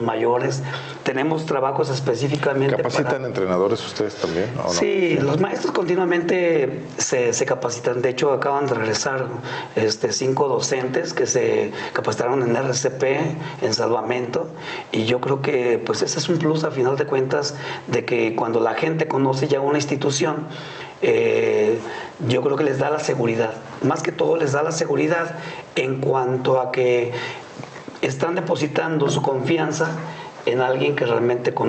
mayores. Tenemos trabajos específicamente. ¿Capacitan entrenadores ustedes también? Sí, los maestros continuamente se, capacitan. De hecho, acaban de regresar este, cinco docentes que se capacitaron en RCP, en salvamento, y yo creo que pues ese es un plus a final de cuentas de que cuando la gente conoce ya una institución, eh, yo creo que les da la seguridad. Más que todo les da la seguridad en cuanto a que están depositando su confianza en alguien que realmente